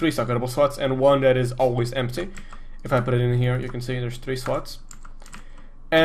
three socketable slots and one that is always empty. If I put it in here, you can see there's three slots.